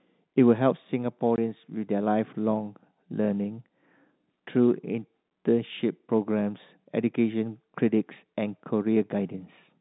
it will help Singaporeans with their Lifelong Learning through internship programmes education credits and career guidance